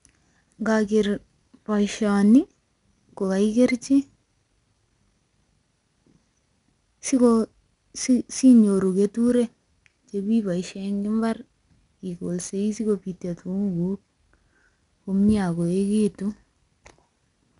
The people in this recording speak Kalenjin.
ngager boisioni ko kakigerchi si nyoru keturek che bi boisien eng imbar si kobityo tuguk guk